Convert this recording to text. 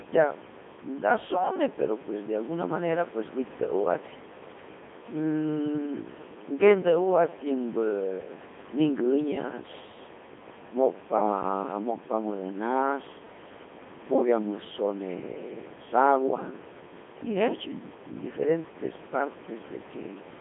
nta sone pero pues de alguna manera pues wi'tä'u'at, nnnnn- kentä'u'at yänhpä ninhkänyas, mo'kpa mo'kpamä näs, popyamä sone sawa y jejtzye diferentes partes de que